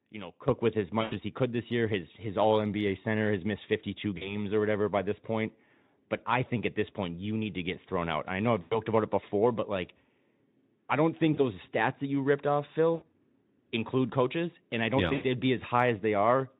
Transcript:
you know, cook with as much as he could this year. His his All NBA center has missed 52 games or whatever by this point. But I think at this point, you need to get thrown out. I know I've joked about it before, but like, I don't think those stats that you ripped off, Phil, include coaches. And I don't yeah. think they'd be as high as they are